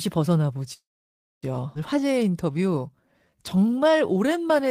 벗어나 보죠. 오늘 화제의 인터뷰 정말 오랜만에